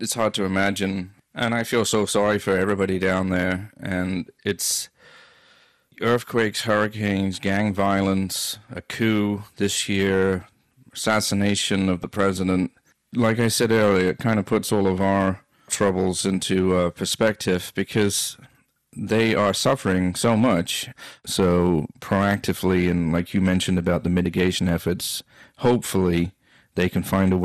It's hard to imagine. And I feel so sorry for everybody down there. And it's earthquakes, hurricanes, gang violence, a coup this year, assassination of the president. Like I said earlier, it kind of puts all of our troubles into uh, perspective because they are suffering so much. So, proactively, and like you mentioned about the mitigation efforts, hopefully they can find a